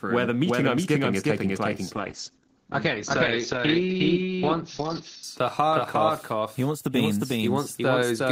room where the meeting I'm skipping is taking place. Okay, so he wants the hard cough. He wants the beans. He wants those